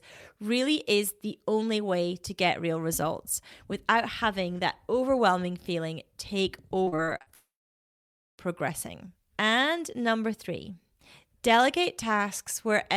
really is the only way to get real results without having that overwhelming feeling take over progressing. And number three, delegate tasks wherever